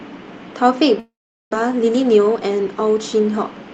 Taufik Batisah Lily Neo and Ow Chin Hock